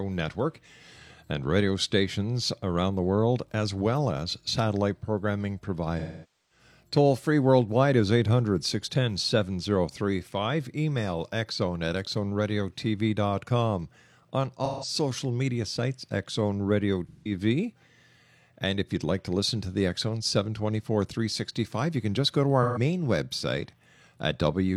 Network, and radio stations around the world, as well as satellite programming providers. Toll free worldwide is 800 610 7035. Email xzone at xzoneradiotv.com. On all social media sites, X Zone Radio TV. And if you'd like to listen to the X Zone 724 365, you can just go to our main website at